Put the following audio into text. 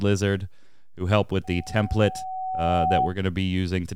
Lizard, who helped with the template uh, that we're going to be using